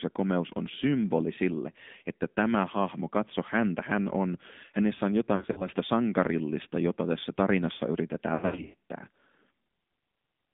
ja komeus on symboli sille, että tämä hahmo, katso häntä, hän on, hänessä on jotain sellaista sankarillista, jota tässä tarinassa yritetään välittää.